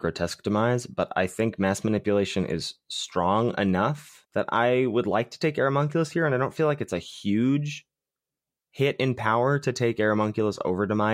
grotesque demise, but I think mass manipulation is strong enough that I would like to take Aeromunculus here, and I don't feel like it's a huge hit in power to take Aeromunculus over demise